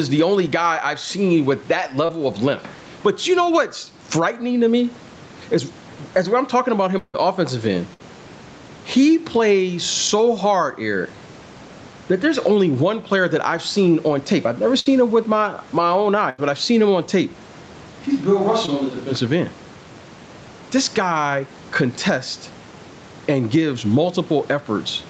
is the only guy I've seen with that level of length. But you know what's frightening to me? as as I'm talking about him the offensive end, he plays so hard, Eric, that there's only one player that I've seen on tape. I've never seen him with my my own eyes, but I've seen him on tape. He's Bill Russell on the defensive end. This guy contests and gives multiple efforts